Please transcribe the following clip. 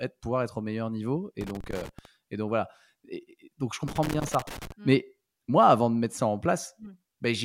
pouvoir être au meilleur niveau. Et donc, et donc voilà. donc je comprends bien ça. Mmh. Mais moi, avant de mettre ça en place, mmh. Ben, j'ai